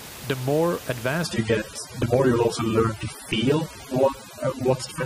The more advanced you get, the more you'll also learn to feel what uh, what's